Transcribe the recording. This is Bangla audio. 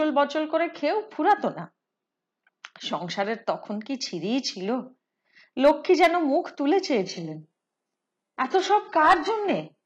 বচল করে খেয়েও ফুরাতো না সংসারের তখন কি ছিঁড়িয়ে ছিল লক্ষ্মী যেন মুখ তুলে চেয়েছিলেন এত সব কার জন্যে